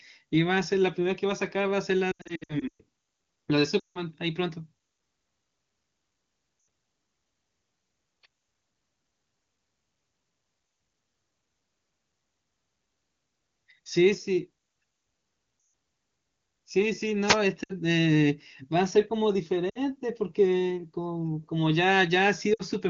y va a ser la primera que va a sacar, va a ser la de, mm, la de Superman, ahí pronto. Sí, sí, Sí, sí, no, este eh, van a ser como diferentes porque como, como ya, ya ha sido Superman,